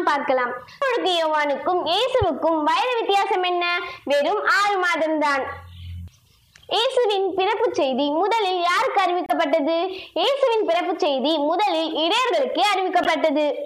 பார்க்கலாம் யோவானுக்கும் இயேசுவுக்கும் வயது வித்தியாசம் என்ன வெறும் ஆறு மாதம்தான் இயேசுவின் பிறப்பு செய்தி முதலில் யாருக்கு அறிவிக்கப்பட்டது இயேசுவின் பிறப்பு செய்தி முதலில் இடையர்களுக்கே அறிவிக்கப்பட்டது